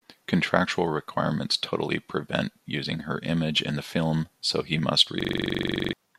Contractual requirements totally prevent using her image in the film, so he must re-shoot.